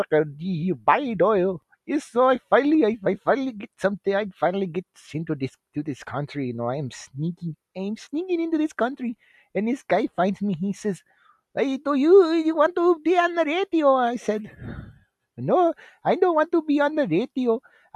burger you buy oil. Yes, so I finally I, I finally get something I finally get into this to this country, you know, I am sneaking I am sneaking into this country and this guy finds me, he says, Hey do you you want to be on the radio? I said No, I don't want to be on the radio.